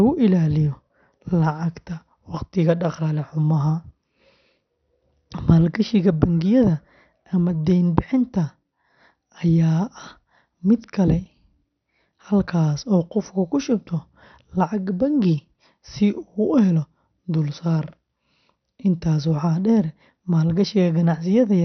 lagu ilaaliyo lacagta waqtiga dhaqaale xumo. Maalgashiga bangiyada ama deyn-bixinta ayaa ah mid kale, halkaas oo qofku ku shubto lacag bangi si uu u helo dulsaar. Intaa waxaa dheer, maalgashiga ganacsiyada